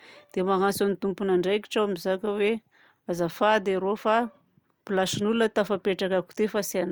dia magnantso ny tomponandraikitra aho mizaka hoe azafady arô fa placen'ologna tafapetrakako ty fa tsy